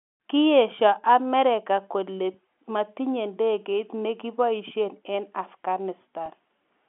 Kiesio Amerika kole matinye ndegeit ne kikiboisie eng Afkanistan.